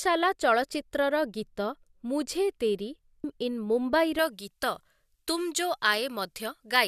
'ପାଠଶାଲା' ଚଳଚ୍ଚିତ୍ରର ଗୀତ 'ମୁଝେ ତେରୀ' ଇନ୍ ମୁମ୍ବାଇ' ର ଗୀତ 'ତୁମ୍ ଜୋ ଆଏ' ମଧ୍ୟ